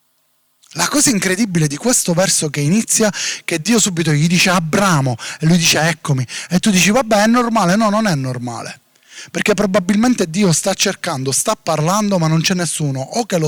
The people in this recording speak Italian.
La cosa incredibile di questo verso che inizia, che Dio subito gli dice Abramo e lui dice eccomi e tu dici vabbè è normale, no non è normale. Perché probabilmente Dio sta cercando, sta parlando, ma non c'è nessuno o che lo